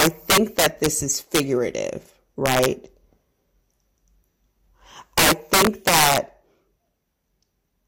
think that this is figurative, right? I think that